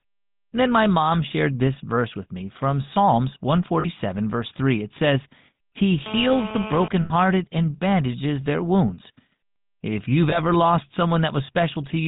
And then my mom shared this verse with me from Psalms 147, verse 3. It says, He heals the brokenhearted and bandages their wounds. If you've ever lost someone that was special to